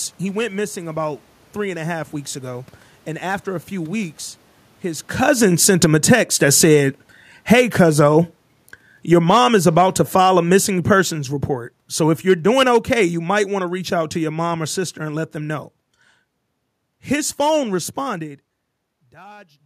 he went missing about three and a half weeks ago. And after a few weeks, his cousin sent him a text that said, Hey, cuzzo, your mom is about to file a missing persons report. So if you're doing okay, you might want to reach out to your mom or sister and let them know. His phone responded, Dodge